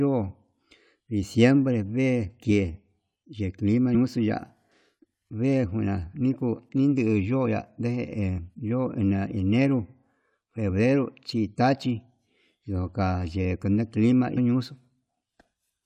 yo'ó diciembre vie'e kie ye'e clima yuxu ya'a, nee nguna nikun yetu yoxua ndejen yo'ó ya'a enero febrerochi tachi yo'ó aine clima yuxuu.